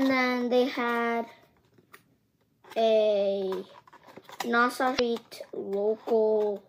and then they had a Nassau Street local